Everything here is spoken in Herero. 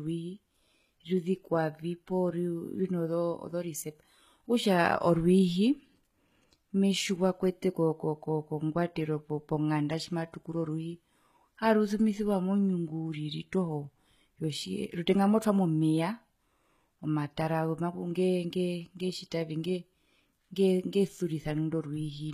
orwiihi ruzikwavi poo ru runo runozorecipe okutja orwihii tjimetjiwa kwete ko kongwatero ponganda tjimatukuru orwiihi aarusumisiwa monyungu uriri toho yotjihe rutenga motwamo miiya oamatarazu maku onge onge onge tjitavi ongesurisa indo rwiihi